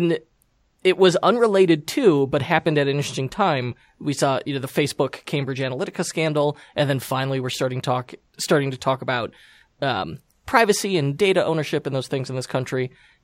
in it was unrelated to, but happened at an interesting time. We saw you know the Facebook Cambridge Analytica scandal, and then finally we're starting talk starting to talk about um, privacy and data ownership and those things in this country.